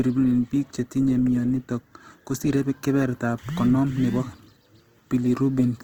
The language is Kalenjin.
bilirubin eng' biik chetinye mionitok kosire kebebertap 50 nebo bilirubin